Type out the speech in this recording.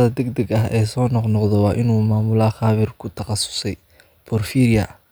degdega ah ee soo noqnoqda waa in uu maamulaa khabiir ku takhasusay porphyria.